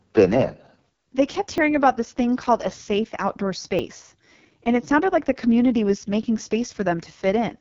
fit in. They kept hearing about this thing called a safe outdoor space, and it sounded like the community was making space for them to fit in.